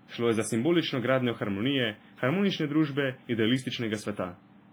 Šlo je za simbolično gradnjo harmonije, harmonične družbe, idealističnega sveta.